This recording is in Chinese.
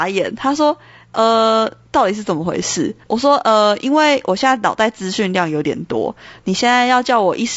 眼，他说。”呃，到底是怎么回事？我说，呃，因为我现在脑袋资讯量有点多，你现在要叫我一时